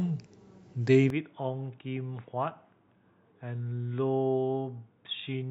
David Ong Kim Huat and Loh Sin